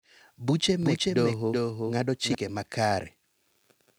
Buche mek doho ng'ado chike makare.